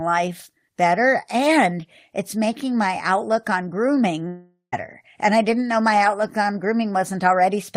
life better and it's making my outlook on grooming better. And I didn't know my outlook on grooming wasn't already